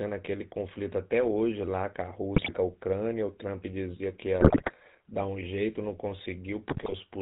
aquele conflito até hoje lá com a Rússia, com a Ucrânia. O Trump dizia que ia dar um jeito, não conseguiu, porque os